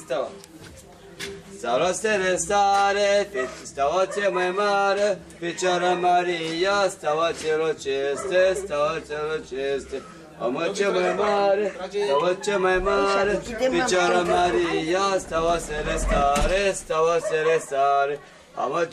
steaua. luat stele stare, steaua ce mai mare, Fecioara Maria, steaua celor ce este, steaua celor ce este. Mamă ce mai mare, steaua ce mai mare, Fecioara Maria, steaua celestare, steaua celestare. Mamă